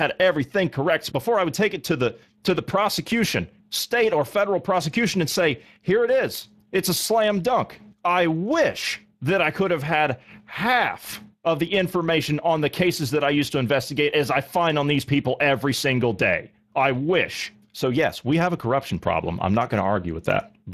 had everything correct before I would take it to the to the prosecution, state or federal prosecution and say, "Here it is. It's a slam dunk." I wish that I could have had half of the information on the cases that I used to investigate as I find on these people every single day. I wish. So, yes, we have a corruption problem. I'm not going to argue with that.